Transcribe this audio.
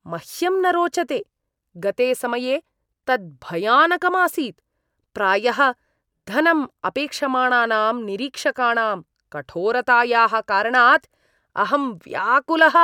मह्यं न रोचते। गते समये तत् भयानकं आसीत्। प्रायः धनम् अपेक्षमाणानां निरीक्षकाणां कठोरतायाः कारणात् अहं व्याकुलः